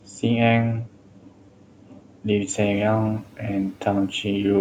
Sim Ann Lee Hsien Yang and Tay Chin Yoo